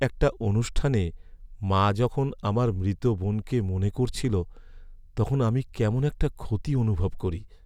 একটা অনুষ্ঠানে মা যখন আমার মৃত বোনকে মনে করছিল, তখন আমি কেমন একটা ক্ষতি অনুভব করি।